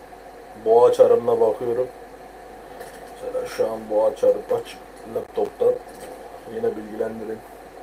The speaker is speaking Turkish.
boğa çarımına bakıyorum. Mesela şu an boğa çarım aç laptopta. Yine bilgilendireyim.